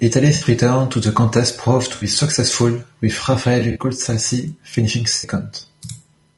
Italy's return to the contest proved to be successful, with Raphael Gualazzi finishing second.